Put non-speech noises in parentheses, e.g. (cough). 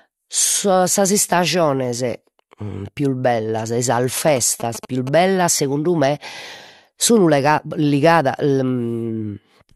su sas istajones (hesitation) pius bellas ei sas festas pius bellas segundu me sun lega ligadas